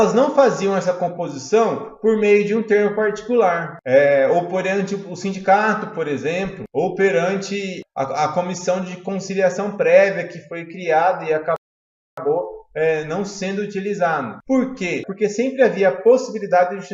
não faziam essa composição por meio de um termo particular, é, ou perante o sindicato, por exemplo, ou perante a, a comissão de conciliação prévia que foi criada e acabou é, não sendo utilizado. Por quê? Porque sempre havia a possibilidade da Justiça